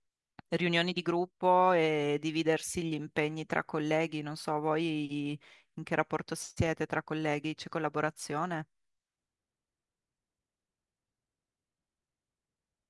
riunioni di gruppo e dividersi gli impegni tra colleghi. Non so, voi in che rapporto siete tra colleghi? C'è collaborazione?